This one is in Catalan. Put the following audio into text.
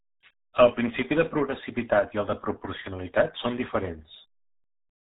El principio de progressivitat i el de proporcionalitat són diferents.